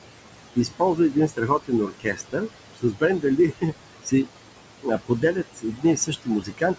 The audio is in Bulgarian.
И използва един страхотен оркестър. С Бренда Ли си поделят едни и същи музиканти